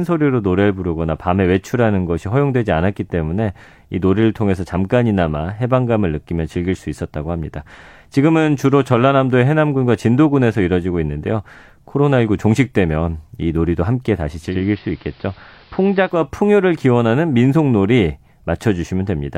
소리로 노래를 부르거나 밤에 외출하는 것이 허용되지 않았기 때문에 이 노래를 통해서 잠깐이나마 해방감을 느끼며 즐길 수 있었다고 합니다. 지금은 주로 전라남도의 해남군과 진도군에서 이뤄지고 있는데요. 코로나19 종식되면 이 놀이도 함께 다시 즐길 수 있겠죠. 풍작과 풍요를 기원하는 민속놀이 맞춰주시면 됩니다.